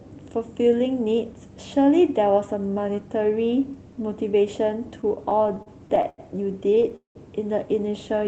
fulfilling needs surely there was a monetary motivation to all that you did in the initial